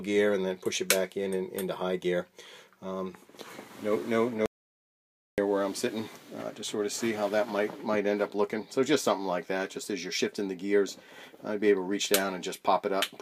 gear and then push it back in and into high gear. Um, no, no, no here where I'm sitting uh, to sort of see how that might might end up looking. So just something like that, just as you're shifting the gears, I'd be able to reach down and just pop it up,